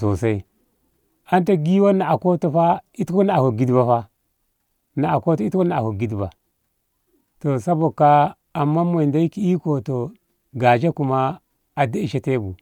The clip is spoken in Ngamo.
sosai anta giwa nakotoh fa itko nako gidba ba nako itko nako gidba toh sabo ka a amma monde ki iko toh gaja a deishe tei bu